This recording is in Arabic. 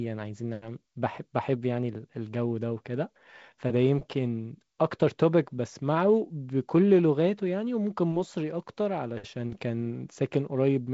عايزين نعمل بحب بحب يعني ال- الجو ده وكده فده يمكن اكتر توبيك بسمعه بكل لغاته يعني وممكن مصري اكتر علشان كان ساكن قريب